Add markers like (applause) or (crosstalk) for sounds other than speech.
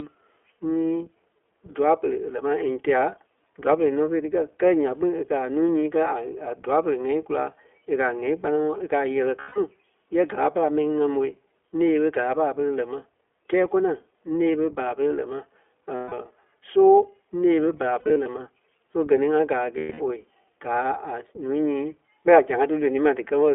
nyii dûa-pere e lɛ́ ma and tela dûa-pere nɔ fé ti kɛ. Kɛ́lɛ nyaa kpîŋ e kɛ̀ a nuu nyii kɛ́ a- a dûa-pere ŋ̀ɛi kula. E kɛ̀ a ŋ̀ɛi kpanaŋɔɔi e kɛ́ a ɣɛ̂lɛ nuu yɛ gála para mɛni ŋa mó. Ńee ɓé gála para pere lɛ́ ma. Tɛ́ɛ kóna ńee ɓe bara pere lɛ́ ma (hesitation) so, ńee ɓé bara pere lɛ́ ma. So gɛ ni ŋá gaa a owei gaa a ǹúui nyii kpɛɛ la zãa ti lonii ma dí kɛ́ wɛli